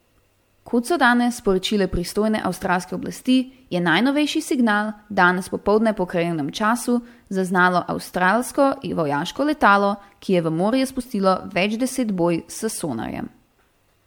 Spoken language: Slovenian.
Kot so danes sporočile pristojne avstralske oblasti, je najnovejši signal danes popoldne po krajevnem času zaznalo avstralsko vojaško letalo, ki je v morje spustilo več deset boj s sonarjem.